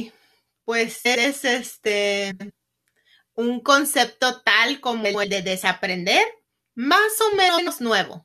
pues es este un concepto tal como el de desaprender, más o menos nuevo.